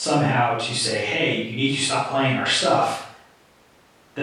somehow to say, hey, you need to stop playing our stuff,